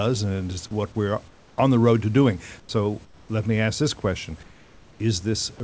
does and it's what we're on the road to doing. So let me ask this question Is this